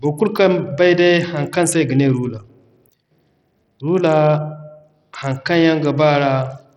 Boro kulu kaŋ bay day haŋ kaŋ se i ga ne Rula. Rula, haŋ kaŋ yaŋ ga baa ra,